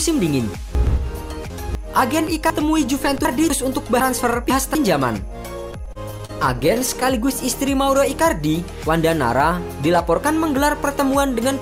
musim dingin agen Icardi temui Juventus untuk bahas transfer pinjaman. Agen sekaligus istri Mauro Icardi, Wanda Nara, dilaporkan menggelar pertemuan dengan